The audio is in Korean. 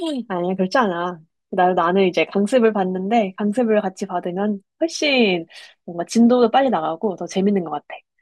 아니야, 그렇지 않아. 나, 나는 이제 강습을 받는데 강습을 같이 받으면 훨씬 뭔가 진도도 빨리 나가고 더 재밌는 것 같아.